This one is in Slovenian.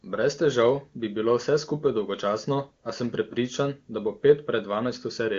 Brez težav bi bilo vse skupaj dolgočasno, a sem prepričan, da bo pet pred dvanajsto vse